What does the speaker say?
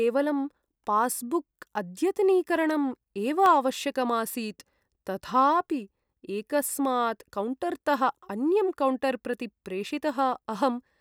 केवलं पास्बुक्अद्यतनीकरणम् एव आवश्यकम् आसीत्, तथापि एकस्मात् कौण्टर्तः अन्यं कौण्टर् प्रति प्रेषितः अहं